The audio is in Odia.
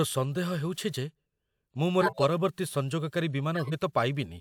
ସନ୍ଦେହ ହେଉଛି ଯେ ମୁଁ ମୋର ପରବର୍ତ୍ତୀ ସଂଯୋଗକାରୀ ବିମାନ ହୁଏତ ପାଇବିନି!